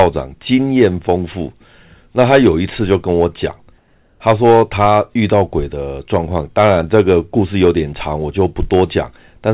长经验丰富。那他有一次就跟我讲，他说他遇到鬼的状况，当然这个故事有点长，我就不多讲。但